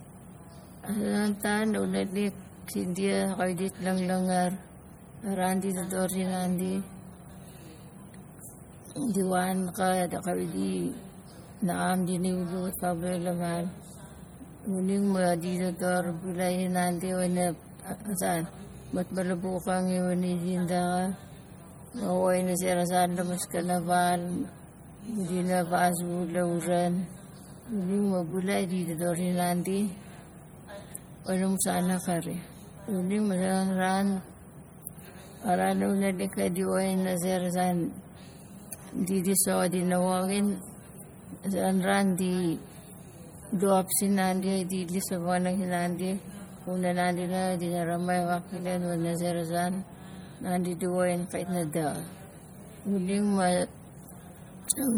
A zonon tan axu naalik zindia diwit na langlangar a ran di dodor zinandi di wan ka da- kawit di naxam dinan wule wat fabuza la val xuning ma di dodor bulai zinandi wana a zan matmalabukang i wana zin daxa ma woxin a zera zan la maskana val, dina vazu lauran xuning ma bulai di dodor zinandi, wana mu san akara xuning ma zonon ran- a ran amu xxunaalik sait di woxin a zera zan di- di soxot dina woxin a zonon ran di luapizin nandi di lis a vangaan sinandi xuna nandi nanga dina ramai vaakilan wana zera zan nandi di woxin kait nai daxa xuning ma, a